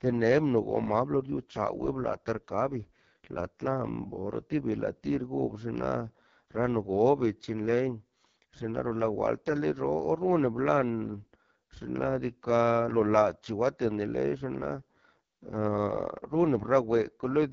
tenemlo ombamlo ducha wbḻa tercabi latlanbor tibila tirborx naꞌ rano bobi chilen sinarro lawateler orun ḻan sin ladika lo la chiwatenle llenaꞌ a runo rawe le